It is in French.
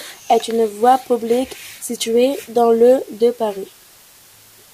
est une voie publique située dans le de Paris.